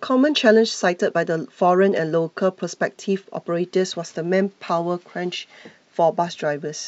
common challenge cited by the foreign and local prospective operators was the manpower crunch for bus drivers